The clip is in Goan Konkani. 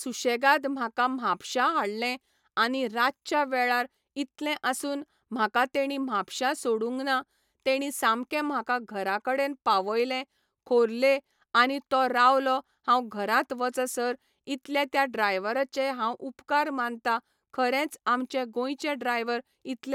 सुशेगाद म्हाका म्हापश्यां हाडलें आनी रातच्या वेळार इतलें आसुन म्हाका तेंणी म्हापश्यां सोडूंक ना तेणी सामकें म्हाका घरा कडेन पावयले खोर्ले आनी तो रावलो हांव घरांत वचसर इतले त्या ड्रायवराचे हांव उपकार मानता खरेंच आमचे गोंयचे ड्रायवर इतले